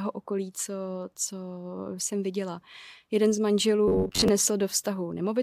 okolí, co, co jsem viděla. Jeden z manželů přinesl do vztahu nemovitost,